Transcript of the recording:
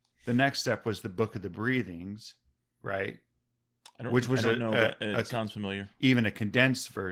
the next step was the Book of the Breathings, right? which was I don't a, know, a, it sounds familiar. Even a condensed version,